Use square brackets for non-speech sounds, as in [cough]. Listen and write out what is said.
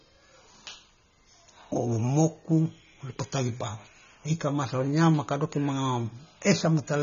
o moku potagi pa aho hika [unintelligible] nyawa maka doke manga esa matalari